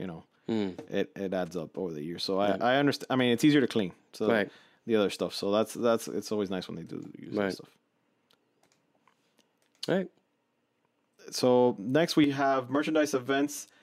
you know, mm. it it adds up over the years. So I I understand. I mean, it's easier to clean. So right. the other stuff. So that's that's it's always nice when they do use right. that stuff. All right. So next we have merchandise events